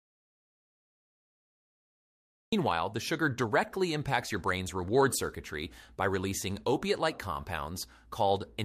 precious Meanwhile, the sugar directly impacts your brain's reward circuitry by releasing opiate-like compounds called